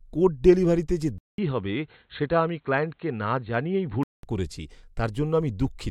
Code ডেলিভারিতে যে দেরী হবে সেটা আমি ক্লায়েন্টকে না জানিয়েই ভুলটা করেছি, তার জন্য আমি দুঃখিত।